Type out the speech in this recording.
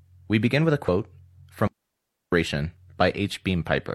We begin with a quote from Operation by H. Beam Piper.